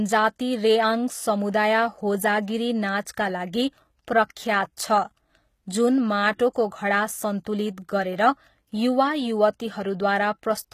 जनजाति रेआङ समुदाय होजागिरी नाचका लागि प्रख्यात छ जुन माटोको घडा सन्तुलित गरेर युवा युवतीहरूद्वारा प्रस्तुत